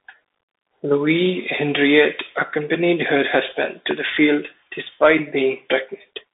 Louise Henriette accompanied her husband to the field despite being pregnant.